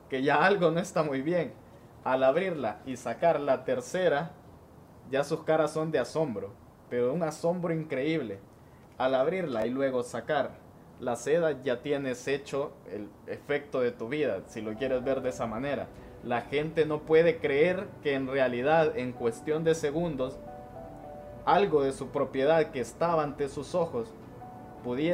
que ya algo no está muy bien. Al abrirla y sacar la tercera, ya sus caras son de asombro, pero un asombro increíble. Al abrirla y luego sacar la seda, ya tienes hecho el efecto de tu vida, si lo quieres ver de esa manera. La gente no puede creer que en realidad, en cuestión de segundos, algo de su propiedad que estaba ante sus ojos pudiese